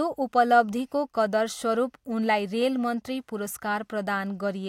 उपलब्धिको कदरस्वरूप उनलाई रेल मन्त्री पुरस्कार प्रदान